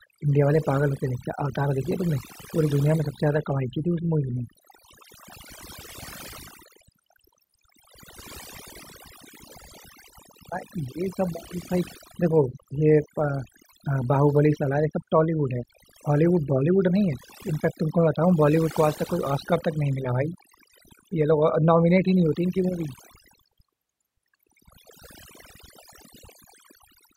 India वाले पागल होके देखते हैं अवतार देखी है तुमने पूरी दुनिया में सबसे ज्यादा कमाई की थी उस मूवी ने भाई ये सब मूवीज भाई देखो ये प- अ, बाहुबली सलार ये सब टॉलीवुड है हॉलीवुड बॉलीवुड नहीं है इनफैक्ट तुमको मैं बताऊं बॉलीवुड को आज तक कोई ऑस्कर तक नहीं मिला भाई ये लोग नॉमिनेट ही नहीं होती इनकी मूवी